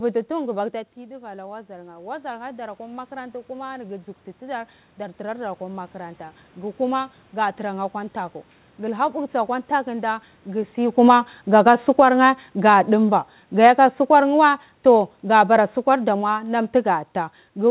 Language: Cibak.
viti tuhum gu bata viti duvai alo wozar nhch wazar nheh dorakwa makaranta kuma gu djuteti tudar kuma dar tarar dar akwa makaranta gu kuma ga tarar nheh akw ntaku gu luka puktsi akwa ntaku nda gu sikuma gutea sukar nheh a dumbo gadiya ka sukwor neh wa toh gabara sukwar nam damu nom buga toi gu